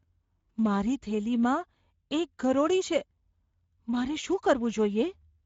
મારી થેલીમાં એક ગરોળી છે. મારે શું કરવું જોઈએ?